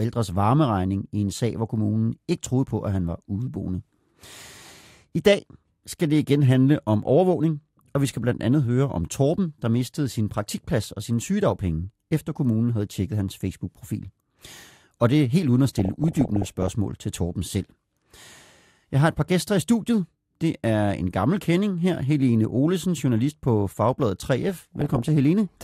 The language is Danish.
forældres varmeregning i en sag, hvor kommunen ikke troede på, at han var udeboende. I dag skal det igen handle om overvågning, og vi skal blandt andet høre om Torben, der mistede sin praktikplads og sine sygedagpenge, efter kommunen havde tjekket hans Facebook-profil. Og det er helt uden at stille uddybende spørgsmål til Torben selv. Jeg har et par gæster i studiet. Det er en gammel kending her, Helene Olesen, journalist på Fagbladet 3F. Velkommen til, Helene.